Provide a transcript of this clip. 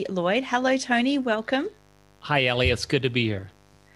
Loyd. Hello, Tony. Welcome. Hi, Ellie. It's good to be here.